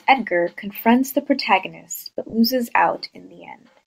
Edgar confronts the protagonist, but loses out in the end.